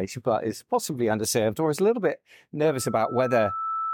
but is possibly underserved or is a little bit nervous about whether,